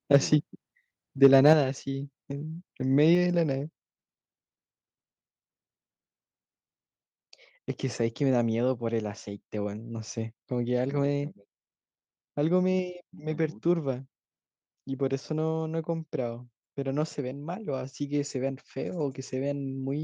así, de la nada, así, en en medio de la nada. Es que sabéis que me da miedo por el aceite, weón. No sé. Como que algo me, algo me, me No, perturba. Y por eso no, no he comprado. Pero no se ven malos, así que se vean feos o que se vean muy